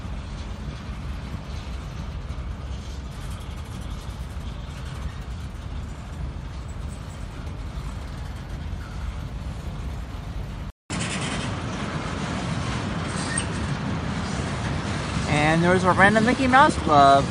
and there's a random Mickey Mouse Club